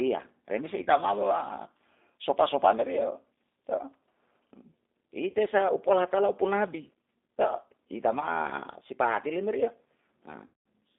waliya, remese ita mama ma sopa sopa meriyo to? ite sa upulo lahatala upu nabi, to itama'a sipaati le meriyo